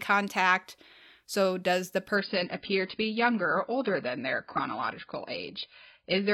contact. So, does the person appear to be younger or older than their chronological age? Is their